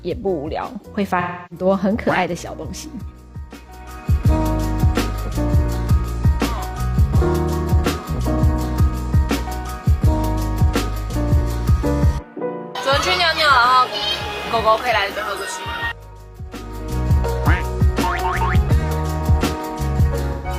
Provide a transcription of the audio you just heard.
也不无聊，会发多很可爱的小东西。狗狗可以